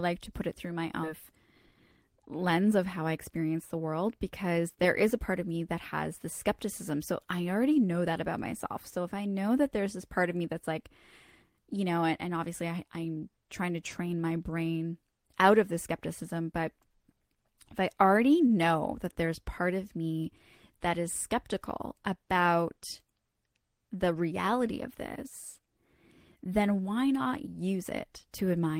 like to put it through my of lens of how I experience the world because there is a part of me that has the skepticism. So I already know that about myself. So if I know that there's this part of me that's like, you know, and, and obviously I, I'm trying to train my brain out of the skepticism, but if I already know that there's part of me that is skeptical about the reality of this, then why not use it to my